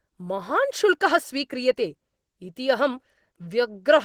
महान् शुल्कः स्वीक्रियते इति अहं व्यग्रः